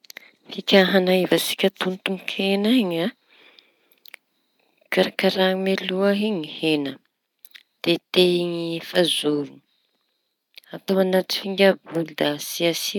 Fika hañahiva toñotoñon-keña iñy a! Karakaraiñao mialoha e ny heña da tetehy efazoro ahia añaty finga bôly da asia sira